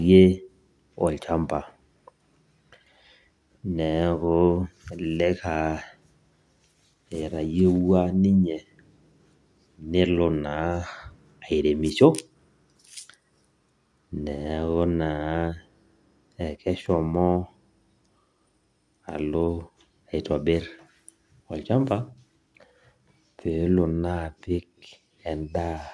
olchamba neaku elelek etayiewua ninye nelo aturisho neaku naa akishomo alo aitobir olchamba pelo naa apik endaa